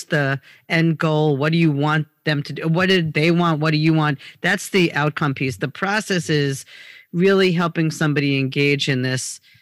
the end goal? What do you want them to do? What did they want? What do you want? That's the outcome piece. The process is really helping somebody engage in this